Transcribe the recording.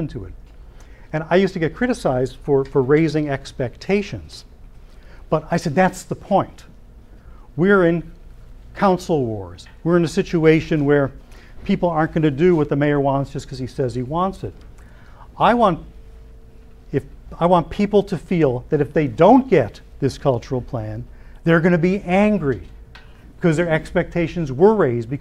to it. And I used to get criticized for, for raising expectations. But I said, that's the point. We're in council wars. We're in a situation where people aren't going to do what the mayor wants just because he says he wants it. I want, if, I want people to feel that if they don't get this cultural plan, they're going to be angry because their expectations were raised because